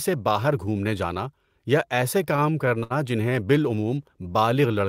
باہر گھومنے جانا یا ایسے کام کرنا جنہیں بالعموم بالغ